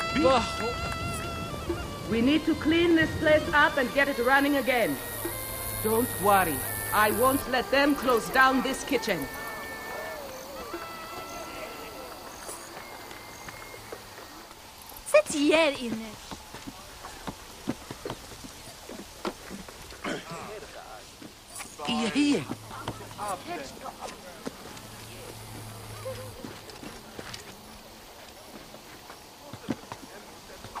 We need to clean this place up and get it running again. Don't worry. I won't let them close down this kitchen. zit in? Hier, hier.